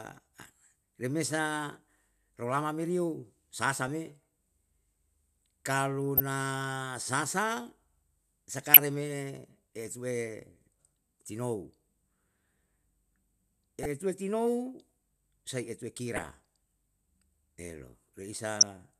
remesa roulama meriyo, sasa me kalu na sasa saka reme etue tinou, etuwe tinou sai etuwe kira, elo. Reisa